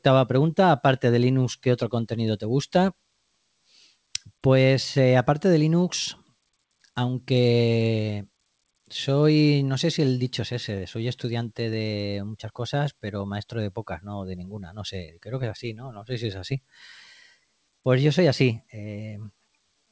octava pregunta, aparte de Linux, ¿qué otro contenido te gusta? Pues aparte de Linux, aunque soy, no sé si el dicho es ese, soy estudiante de muchas cosas, pero maestro de pocas, no de ninguna, no sé, creo que es así, ¿no? No sé si es así. Pues yo soy así. Eh,